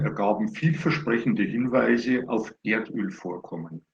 ergaben vielversprechende Hinweise auf Erdölvorkommen.